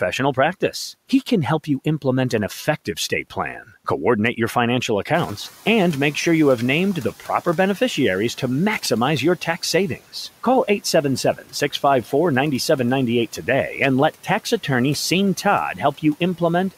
professional practice. He can help you implement an effective estate plan, coordinate your financial accounts, and make sure you have named the proper beneficiaries to maximize your tax savings. Call 877 654 9798 today and let tax attorney Sean Todd help you implement